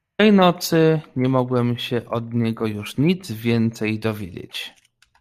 "Tej nocy nie mogłem się od niego już nic więcej dowiedzieć."